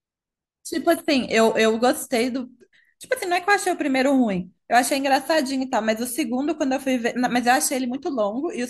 Tipo assim, eu, eu gostei do. Tipo assim, não é que eu achei o primeiro ruim. Eu achei engraçadinho e tal, mas o segundo, quando eu fui ver. na- Mas eu achei ele muito longo, e o